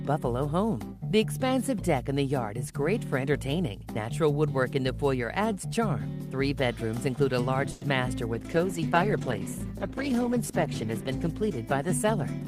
Buffalo home. The expansive deck in the yard is great for entertaining. Natural woodwork in the foyer adds charm. Three bedrooms include a large master with cozy fireplace. A pre-home inspection has been completed by the seller.